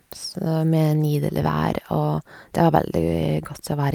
sånå Med nydelig vær, og det var veldig godt å være